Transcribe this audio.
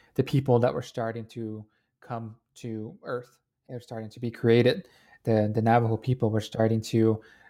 the people that were starting to come to Earth. They are starting to be created. The, the Navajo people were starting to